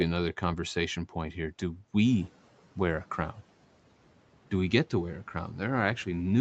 another conversation point here. Do we wear a crown? do we get to wear a crown? There are actually